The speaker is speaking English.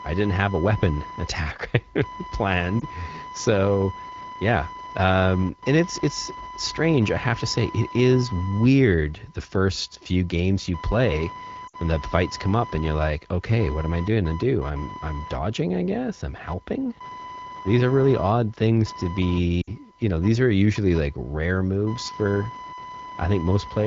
i didn't have a weapon attack planned so yeah um, and it's it's strange. I have to say, it is weird the first few games you play when the fights come up and you're like, okay, what am I doing to do? I'm I'm dodging, I guess. I'm helping. These are really odd things to be. You know, these are usually like rare moves for, I think most